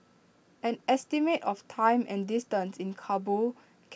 an estimate of time and distance in Kabul